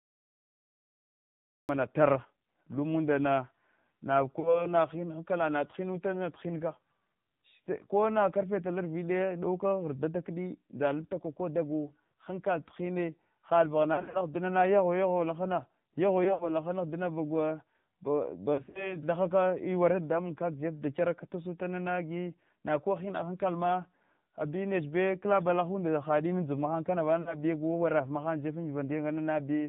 matarra lumunda nan aka na hinan hankada na hinun ta hika kona karfe tala gruide dauka ghrdata kdi dzaka laptaka ko dagu hankal hine ha vaghana nana ahdina yagho yagho lehana yagho lahana ahdina base iware dadamun kaka jef dakyar sutamana agina ko hina haukalma abi neche bakala baa land ahuada ha iunda an dziva mahan kama uina guwarau maham jef an giva niya nana bi